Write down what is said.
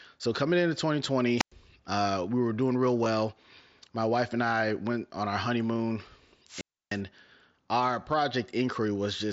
So coming into 2020, uh, we were doing real well. My wife and I went on our honeymoon, our project inquiry was just